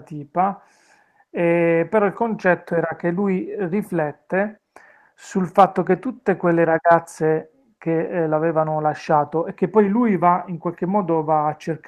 tipa, eh, però il concetto era che lui riflette sul fatto che tutte quelle ragazze che eh, l'avevano lasciato e che poi lui va in qualche modo va a